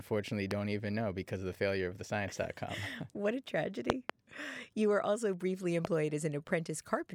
unfortunately don't even know because of the failure of the science.com. what a tragedy. You were also briefly employed as an apprentice carpenter